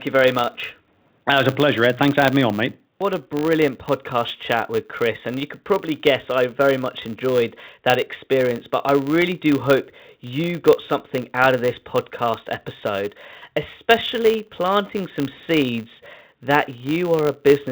you very much. That was a pleasure, Ed. Thanks for having me on, mate. What a brilliant podcast chat with Chris. And you could probably guess I very much enjoyed that experience, but I really do hope you got something out of this podcast episode, especially planting some seeds that you are a business